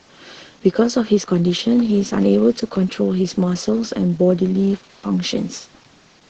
because of his condition he is unable to control his muscles and bodily functions